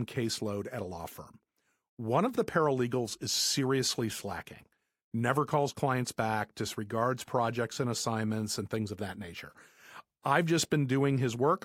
caseload at a law firm. One of the paralegals is seriously slacking, never calls clients back, disregards projects and assignments, and things of that nature. I've just been doing his work